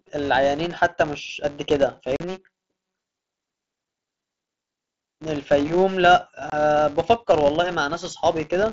العيانين حتى مش قد كده فاهمني الفيوم لا أه بفكر والله مع ناس أصحابي كده